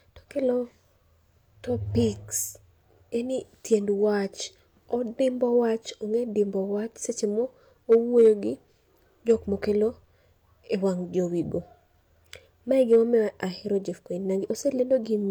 Okelo topics, yani tiend wach, odimbo wach ong'e dimbo wach seche mowuoyo gi jok mokelo e wang' jowi go. Ma e gimomiyo ahero Jeff Koinange oselendo gi